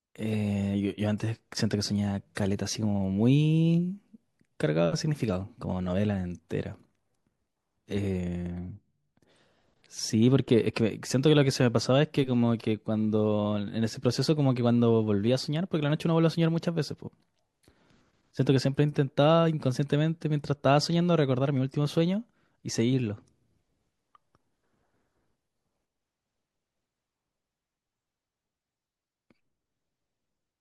Eh, yo, yo antes siento que soñaba caleta así como muy cargado de significado, como novela entera. Eh, Sí, porque es que me- siento que lo que se me pasaba es que como que cuando, en ese proceso como que cuando volví a soñar, porque la noche uno vuelve a soñar muchas veces, po. Siento que siempre intentaba inconscientemente mientras estaba soñando recordar mi último sueño y seguirlo.